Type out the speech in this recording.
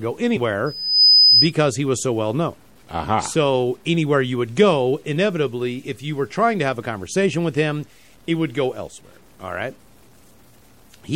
go anywhere because he was so well known. Uh-huh. So anywhere you would go, inevitably, if you were trying to have a conversation with him, it would go elsewhere. All right. He